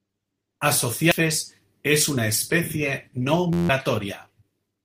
Asociado arrecifes, es una especie no migratoria.